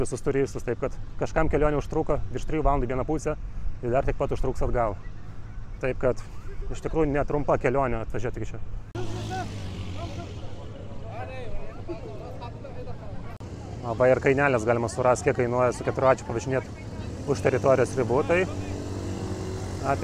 visus turistus, taip kad kažkam kelionė užtruko virš trijų valandų vieną pusę ir dar tiek pat užtruks atgal. Taip kad iš tikrųjų netrumpa kelionė atvažiuoti iki čia. Arba ir kainelės galima surasti, kiek kainuoja su keturračiu pavažinėti už teritorijos ribų, tai apie